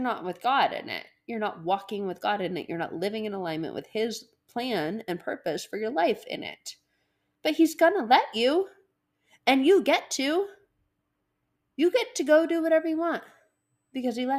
not with God in it. You're not walking with God in it. You're not living in alignment with His plan and purpose for your life in it but he's going to let you. And you get to. You get to go do whatever you want because he